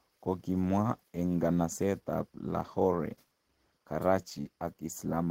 kokimwa en nganaset ab Lahore, Karachi ak Islamabad.